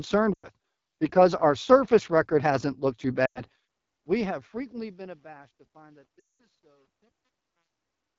concerned with. Because our surface record hasn't looked too bad, we have frequently been abashed to find that this is so simply because we have